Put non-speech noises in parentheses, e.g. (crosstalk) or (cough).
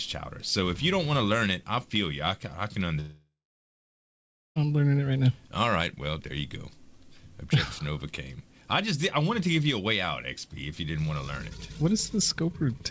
Chowder. So if you don't want to learn it, I feel you. I can, I can understand I'm learning it right now. All right. Well, there you go. Objection (sighs) overcame. I just did, I wanted to give you a way out, XP, if you didn't want to learn it. What does the scope